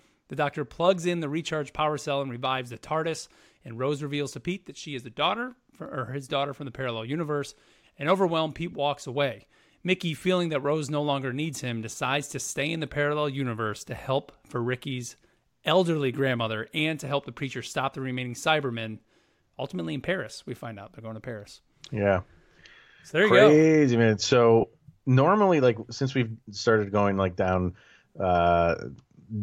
The doctor plugs in the recharged power cell and revives the TARDIS, and Rose reveals to Pete that she is the daughter, or his daughter from the parallel universe, and overwhelmed, Pete walks away. Mickey, feeling that Rose no longer needs him, decides to stay in the parallel universe to help for Ricky's elderly grandmother and to help the preacher stop the remaining Cybermen. Ultimately, in Paris, we find out they're going to Paris. Yeah. So there you Crazy, go. Crazy man. So normally, like since we've started going like down, uh,